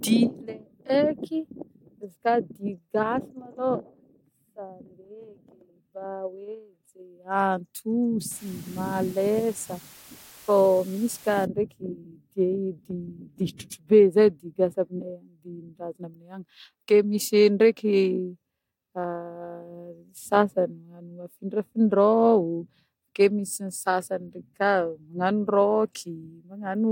dihy le eky, izy koà dihy gasy malôha: salegy, baoejy e, antosy, malesa fô misy koà ndreky dihy dihy trotrobe ze dihy gasy aminay dihin-drazagna aminay agny ke misy ndreky a-a-sasany magnano afindrafindrao, avy ake misy sasany ndreky koà magnano rock, magnano